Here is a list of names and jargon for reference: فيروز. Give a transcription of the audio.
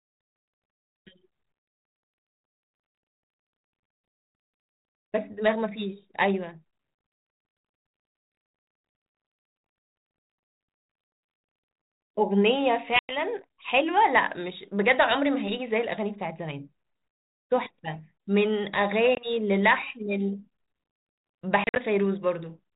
بس دماغ ما فيش ايوه اغنيه فعلا حلوه لا مش بجد عمري ما هيجي زي الاغاني بتاعت زمان تحفه من اغاني للحن ل... بحب فيروز برضو